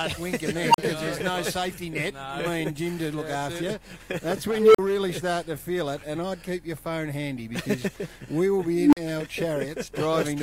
winking then because there's no safety net. No. I mean, Jim to look after you. That's when really start to feel it, and I'd keep your phone handy because we will be in our chariots driving